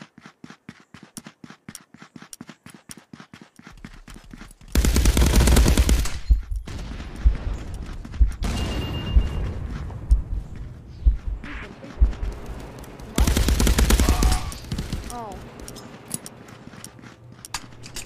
Oh.